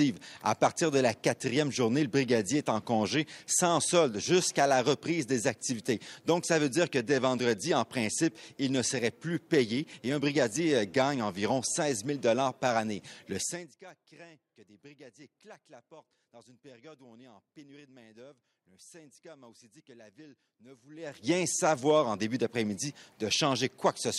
À partir de la quatrième journée, le brigadier est en congé sans solde jusqu'à la reprise des activités. Donc, ça veut dire que dès vendredi, en principe, il ne serait plus payé et un brigadier euh, gagne environ 16 000 par année. Le syndicat craint que des brigadiers claquent la porte dans une période où on est en pénurie de main-d'œuvre. Le syndicat m'a aussi dit que la ville ne voulait rien savoir en début d'après-midi de changer quoi que ce